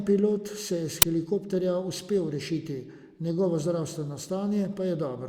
pilot se je iz helikopterja uspel rešiti, njegovo zdravstveno stanje pa je dobro.